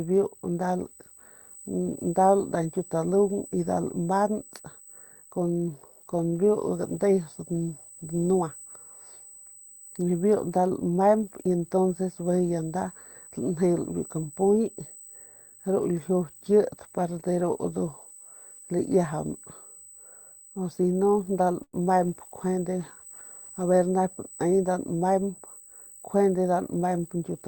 biu nda ldaul kun nda ñkiutalung y nda lamants kun biu gandeus danua kun biu nda lamemp y entonces bijiy nda lanjel biu kampuy ru ljiu ndu nkjuande laiajaun u si no ver nep nda ne nmemp kjuende nda nmemp